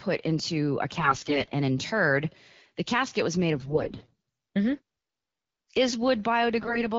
put into a casket and interred, the casket was made of wood. Mm-hmm. Is wood biodegradable?